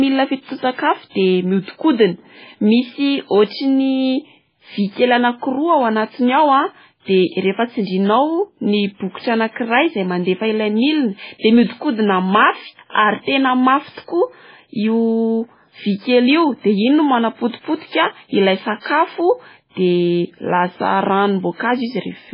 milina fitotoan-tsakafo de miodikodina misy otriny vy kely anaky roa ao anatiny ao a de rehefa tsindrinao ny bokotra anak'iray izay mandefa ilay milina de miodikodina mafy ary tena mafy tokoa io vy kely io de iny no manapotipotika ilay sakafo de lasa ranom-boakazo izy rehefa